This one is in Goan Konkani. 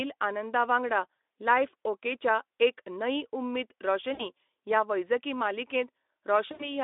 आनंदा वांगडा लायफ ओकेच्या एक नयी उम्मीद रोशनी ह्या वैजकी मालिकेंत रोशनी ह्या